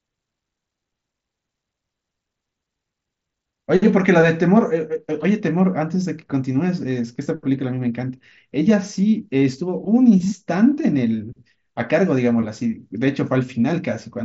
Oye, porque la de Temor, eh, eh, eh, oye, Temor, antes de que continúes, es que esta película a mí me encanta. Ella sí eh, estuvo un instante en el, a cargo, digámoslo así. De hecho, fue al final casi,